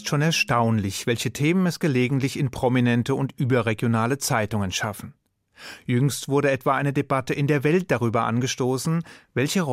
schon erstaunlich, welche Themen es gelegentlich in prominente und überregionale Zeitungen schaffen. Jüngst wurde etwa eine Debatte in der Welt darüber angestoßen, welche